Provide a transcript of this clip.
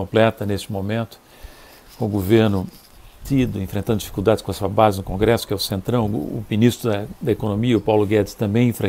incompleta neste momento, com o governo enfraquecido, enfrentando dificuldades com a sua base no Congresso, que é o Centrão, o ministro da, da Economia, o Paulo Guedes, também